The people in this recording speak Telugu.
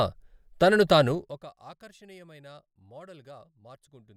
తనను తాను ఒక ఆకర్షణీయమైన మోడల్గా మార్చుకుంటుంది.